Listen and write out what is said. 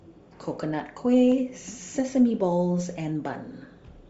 Coconut Kuih Sesame Balls and Bun